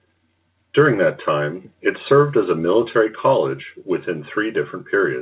During that time, it served as a military college within three different periods.